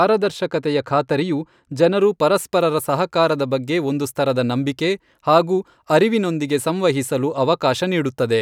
ಪಾರದರ್ಶಕತೆಯ ಖಾತರಿಯು ಜನರು ಪರಸ್ಪರರ ಸಹಕಾರದ ಬಗ್ಗೆ ಒಂದು ಸ್ತರದ ನಂಬಿಕೆ ಹಾಗೂ ಅರಿವಿನೊಂದಿಗೆ ಸಂವಹಿಸಲು ಅವಕಾಶ ನೀಡುತ್ತದೆ.